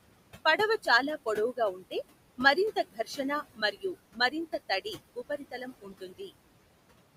పడవ చాలా పొడవుగా ఉంటే, మరింత ఘర్షణ మరియు మరింత తడి ఉపరితలం ఉంటుంది.